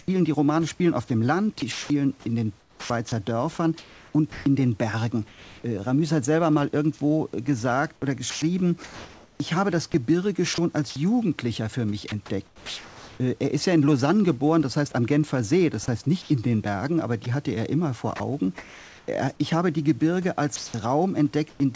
spielen, die Romane spielen auf dem Land, die spielen in den Schweizer Dörfern und in den Bergen. Äh, Ramüs hat selber mal irgendwo gesagt oder geschrieben, ich habe das Gebirge schon als Jugendlicher für mich entdeckt. Äh, er ist ja in Lausanne geboren, das heißt am Genfer See, das heißt nicht in den Bergen, aber die hatte er immer vor Augen. Äh, ich habe die Gebirge als Raum entdeckt, in